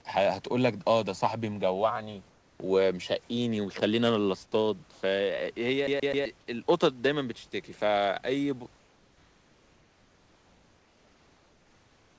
ه- هتقول لك اه ده صاحبي مجوعني ومشقيني ويخليني انا اللي اصطاد فهي القطط دايما بتشتكي فاي